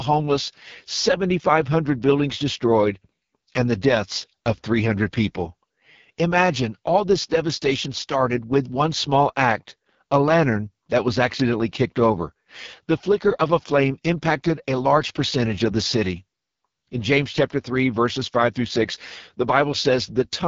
homeless, 7,500 buildings destroyed, and the deaths of 300 people. Imagine all this devastation started with one small act, a lantern that was accidentally kicked over. The flicker of a flame impacted a large percentage of the city. In James chapter 3 verses 5 through 6, the Bible says the